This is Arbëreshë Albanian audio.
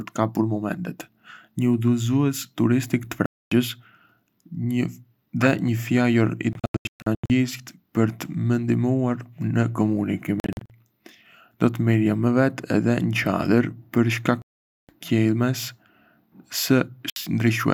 të kapur momentet, një udhëzues turistik të Francës, dhe një fjalor italisht-frëngjisht për të më ndihmuar në komunikim. Do të merrja me vete edhe një çadër, për shkak të klimës së